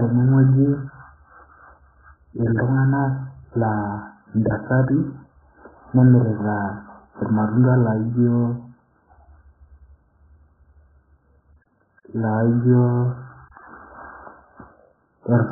teneng'ueji iltung'anak laa intasati nemirita irmatunda laijolaijo